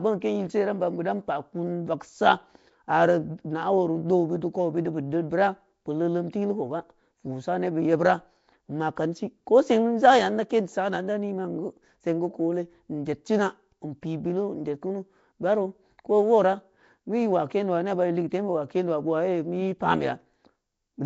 beun keen jiy se ran baan bu dan pa’a kun vagsa areu n’naoreu dooubeud deu kambeud deu bu deen bura bu leu leun tigeueu koga wu sa nebed yebura nma kaan si, ko seng di njaya nda keen sana nda ni maan geu sengu kode nded sina k-u-m bi bilu nded kunu gbaaro ko woora mu ee wakendowa ‘enba’i ligeu temu wa kendo wa bowa lēl mu ipan beya, bu